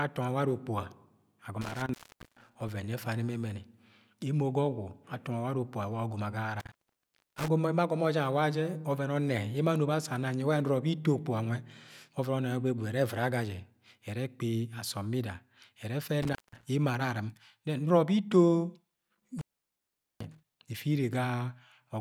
atọngọ ware, ukpuga agomo ọvẹn yẹ ẹfani emo emeni. Emo ga ọgwu atọngọ ware̱ ukpuga awa ugom agagara ọvẹn ọnnẹ yẹ emo asa ana anyi warẹ nọrọ be ito ukpuga nwẹ, ọvẹn nwẹ gwud ẹrẹ ẹura aga aja iri ikpi asọm bida. E̱rẹ ẹfẹ ẹmo ara arɨm then nọrọ be ito ifi ire ga